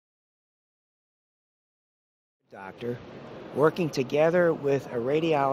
that uh, a primary care doctor working together with a radiologist